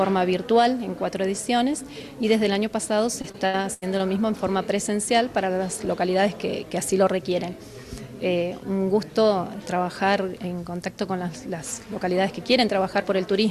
forma virtual, en cuatro ediciones, y desde el año pasado se está haciendo lo mismo en forma presencial para las localidades que así lo requieren. Eh, un gusto trabajar en contacto con las, localidades que quieren trabajar por el turismo